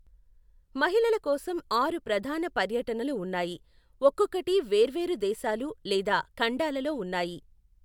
మహిళల కోసం ఆరు ప్రధాన పర్యటనలు ఉన్నాయి, ఒక్కొక్కటి వేర్వేరు దేశాలు లేదా ఖండాలలో ఉన్నాయి.